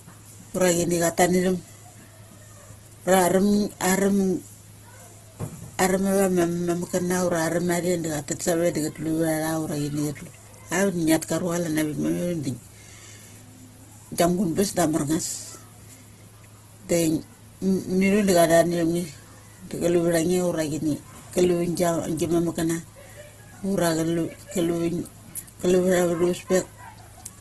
Ura chini cha tan atham. Aram, aram ava ma ma muk kana ura aram athe da chatet save da cha tlu vtha tha ura chini auk ngiat ka rucha chalan avik ding gia mugunbes da amar ngus. De ai mi thu da cha thand daram nge chau vtha nge ura chini kalu vigasi mamuk kana. Ura kalu va kalu vtha thu vespek